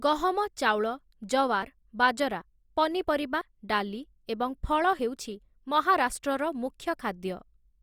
ଗହମ, ଚାଉଳ, ଜୱାର୍‌, ବାଜରା, ପନିପରିବା, ଡାଲି, ଏବଂ ଫଳ ହେଉଛି ମହାରାଷ୍ଟ୍ରର ମୁଖ୍ୟ ଖାଦ୍ୟ ।